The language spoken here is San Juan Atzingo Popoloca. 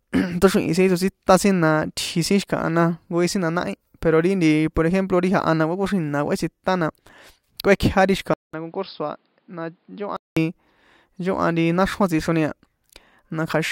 tóxrihi̱n sin tsotsítan sin tji sin xi̱kahana ne nkojin sin na náhí pero ri nti por ejemplo ri janhan na kuekoxrina kꞌuétsitan na kꞌuékjia ri xi̱kaha na concurso a na nchóhan nti náxrjón tsixroni a na kja̱xin